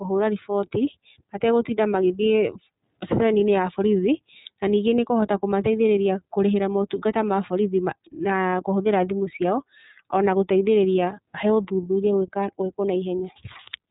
kũhũra riboti, ategũtinda magĩthiĩ ceceni-inĩ ya borithi. Na ningĩ nĩ ĩkũhota kũmateithĩrĩria kũrĩhĩra motungata ma borithi na kũhũthĩra thimũ ciao, ona gũteithĩrĩria he ũthuthuria gwĩkwo na ihenya.